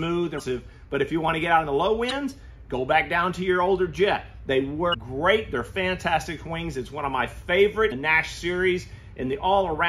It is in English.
smooth responsive. But if you want to get out in the low winds, Go back down to your older jet. They work great. They're fantastic wings. It's one of my favorite the Naish series. In the all